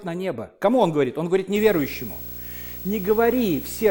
на небо. Кому он говорит? Он говорит неверующему. Не говори в сердце